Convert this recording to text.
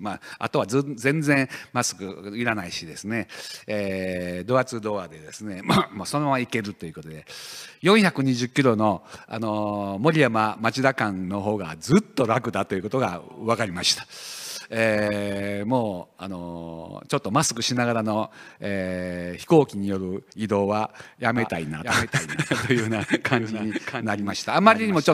まあ、あとは全然マスクいらないしですね、えー、ドアツードアでですね、まあ、そのまま行けるということで420キロの、あの森山町田間の方がずっと楽だということが分かりました。えー、もうあのちょっとマスクしながらの、えー、飛行機による移動はやめたいなと というような感じになりましたあまりにもちょ